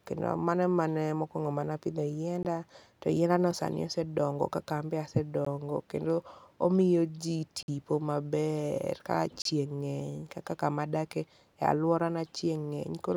Kendo mano mane mokwongo mane apdho yienda, to yienda no sani osedongo kaka anbe asedongo. Kendo omiyo ji tipo maber ka chieng' ng'eny kaka ka madake, e aluora na chieng' ng'eny koro